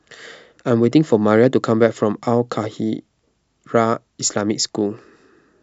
I am waiting for Maria to come back from Al Khairiah Islamic School